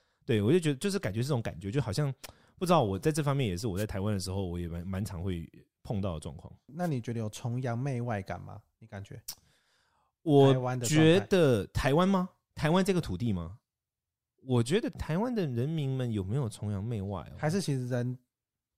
对我就觉得就是感觉这种感觉，就好像不知道我在这方面也是我在台湾的时候，我也蛮蛮常会碰到的状况。那你觉得有崇洋媚外感吗？你感觉？我觉得台湾吗？台湾这个土地吗？我觉得台湾的人民们有没有崇洋媚外，还是其实人